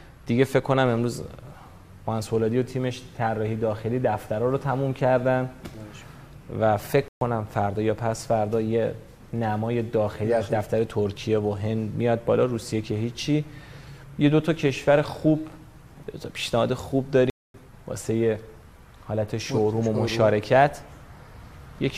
دیگه فکر کنم امروز مانسولادی و تیمش طراحی داخلی دفترها رو تموم کردن و فکر کنم فردا یا پس فردا یه نمای داخلی از دفتر ترکیه و هند میاد بالا روسیه که هیچی یه دو تا کشور خوب پیشنهاد خوب داریم واسه حالت شوروم و مشارکت